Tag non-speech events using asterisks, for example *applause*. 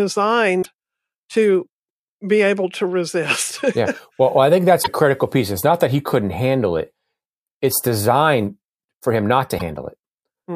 designed to be able to resist. yeah. *laughs* Well, I think that's a critical piece. It's not that he couldn't handle it, it's designed for him not to handle it. Mm.